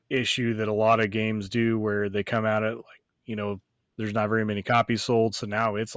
issue that a lot of games do where they come out at like you know there's not very many copies sold, so now it's